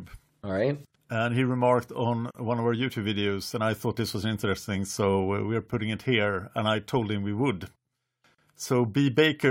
All right. And he remarked on one of our YouTube videos, and I thought this was interesting, so uh, we're putting it here, and I told him we would. So B Baker